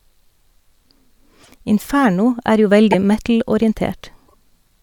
- Inferno er jo veldig metalorientert.